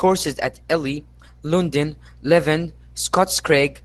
courses at Elie, Lundin, Leven, Scotscraig